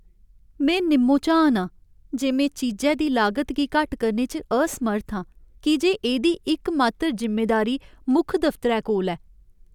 में निम्मो झान आं जे में चीजै दी लागत गी घट्ट करने च असमर्थ आं की जे एह्दी इकमात्तर जिम्मेदारी मुक्ख दफतरै कोल ऐ।